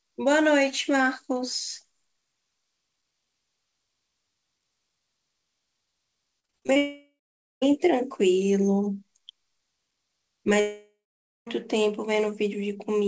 Boa noite, Marcos. Meu bem tranquilo, mas muito tempo vendo vídeo de